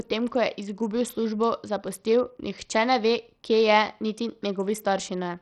potem ko je izgubil službo, zapustil, nihče ne ve, kje je, niti njegovi starši ne.